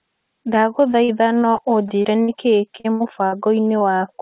Ndagũthaitha no unjĩre nĩkĩĩ kĩ mũbango-inĩ wakwa